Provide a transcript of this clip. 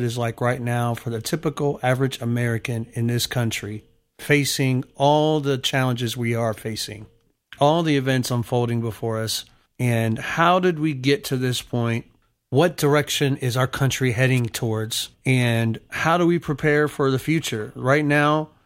is like right now for the typical average American in this country facing all the challenges we are facing, all the events unfolding before us, and how did we get to this point? What direction is our country heading towards? And how do we prepare for the future? Right now,